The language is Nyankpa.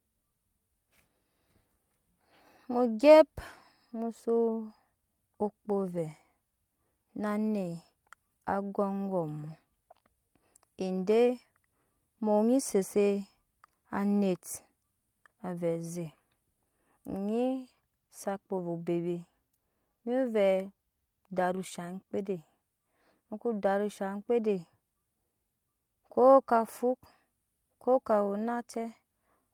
Mu gyɛp mu so kpo ovɛ na anet ago angom mu ede mu nyi sese anet avɛ ze onyi za kpoo avɛ bebe daru shaŋ omŋkpede mu ko daru shaŋ omŋkpede ko ka fuk ke ka woo onacɛ